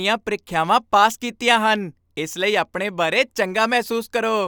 ਪ੍ਰੀਖਿਆਵਾਂ ਪਾਸ ਕੀਤੀਆਂ ਹਨ, ਇਸ ਲਈ ਆਪਣੇ ਬਾਰੇ ਚੰਗਾ ਮਹਿਸੂਸ ਕਰੋ।